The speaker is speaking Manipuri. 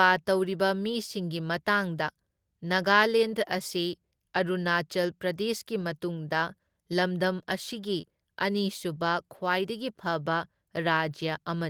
ꯇꯧꯔꯤꯕ ꯃꯤꯁꯤꯡꯒꯤ ꯃꯇꯥꯡꯗ, ꯅꯥꯒꯥꯂꯦꯟꯗ ꯑꯁꯤ ꯑꯔꯨꯅꯥꯆꯜ ꯄ꯭ꯔꯗꯦꯁꯀꯤ ꯃꯇꯨꯡꯗ ꯂꯝꯗꯝ ꯑꯁꯤꯒꯤ ꯑꯅꯤꯁꯨꯕ ꯈ꯭ꯋꯥꯏꯗꯒꯤ ꯐꯕ ꯔꯥꯖ꯭ꯌ ꯑꯃꯅꯤ꯫